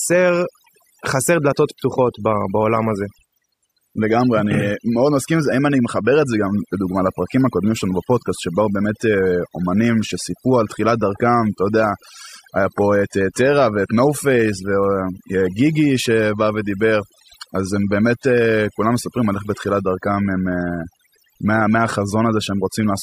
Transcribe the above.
חסר דלתות פתוחות בעולם הזה. לגמרי, אני מאוד מסכים עם זה. אם אני מחבר את זה גם, לדוגמה, לפרקים הקודמים שלנו בפודקאסט, שבאו באמת אה, אומנים שסיפרו על תחילת דרכם, אתה יודע, היה פה את אה, טרה ואת נו פייס וגיגי אה, שבא ודיבר, אז הם באמת, כולם מספרים על איך בתחילת דרכם הם... מה, מהחזון הזה שהם רוצים לעשות